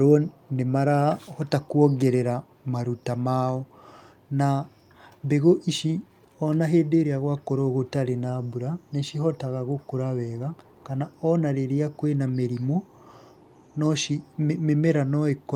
nĩ marahota kuongerera maruta mao. Na mbegũ ici ona hĩndĩ ĩrĩa gwakorwo gũtarĩ na mbũra, nĩ cihotaga gũkũra wega, kana ona rĩrĩa kwina mĩrimũ, mĩmera no